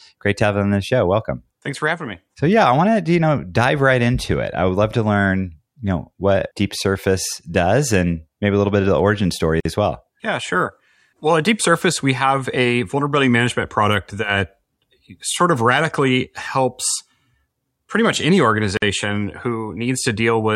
great to have you on the show welcome Thanks for having me. So yeah, I want to you know dive right into it. I would love to learn you know what Deep Surface does and maybe a little bit of the origin story as well. Yeah, sure. Well, at Deep Surface, we have a vulnerability management product that sort of radically helps pretty much any organization who needs to deal with